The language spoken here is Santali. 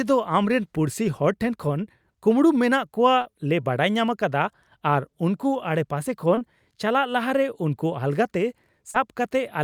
ᱫᱚ ᱟᱢᱨᱮᱱ ᱯᱩᱲᱥᱤ ᱦᱚᱲ ᱴᱷᱮᱱ ᱠᱷᱚᱱ ᱠᱩᱢᱲᱩ ᱢᱮᱱᱟᱜ ᱠᱚᱣᱟᱜ ᱞᱮ ᱵᱟᱰᱟᱭ ᱧᱟᱢ ᱟᱠᱟᱫᱟ ᱟᱨ ᱩᱱᱠᱩ ᱟᱰᱮᱯᱟᱥᱮ ᱠᱷᱚᱱ ᱪᱟᱞᱟᱜ ᱞᱟᱦᱟᱨᱮ ᱩᱱᱠᱩ ᱟᱞᱜᱟ ᱛᱮ ᱥᱟᱵ ᱠᱟᱛᱮᱜ